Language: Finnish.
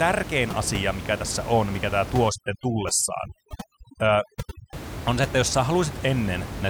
tärkein asia, mikä tässä on, mikä tämä tuo sitten tullessaan, ö, on se, että jos sä haluaisit ennen